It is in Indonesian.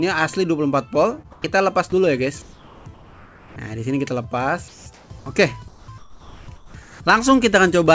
ini asli 24 volt kita lepas dulu ya guys nah di sini kita lepas oke langsung kita akan